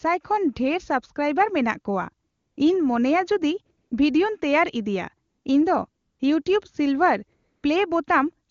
ᱠᱷᱚᱱ ᱰᱷᱮᱨ ᱥᱟᱵᱥᱠᱨᱟᱭᱵᱟᱨ ᱢᱮᱱᱟᱜ ᱠᱚᱣᱟ ᱾ ᱤᱧ ᱢᱚᱱᱮᱭᱟ ᱡᱩᱫᱤ ᱵᱷᱤᱰᱤᱭᱳᱧ ᱛᱮᱭᱟᱨ ᱤᱫᱤᱭᱟ, ᱤᱧ ᱫᱚ "ᱤᱭᱩᱴᱤᱭᱩᱵ ᱥᱤᱞᱵᱷᱟᱨ ᱯᱞᱮ ᱵᱳᱛᱟᱢ"